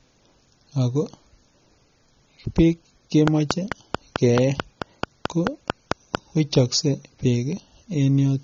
ako beek kemoche kee ko wechoksei beek en yoto